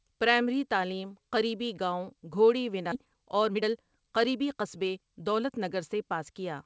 Primary تعلیم قریبی گاؤں گھوڑی ونا اورمڈل قریبی قصبے دولت نگر سے پاس کیا ۔